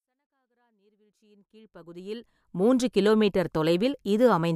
சனகாகரா நீர்வீழ்ச்சியின் கீழ்ப் பகுதியில் மூன்று கிலோமீட்டர் தொலைவில் இது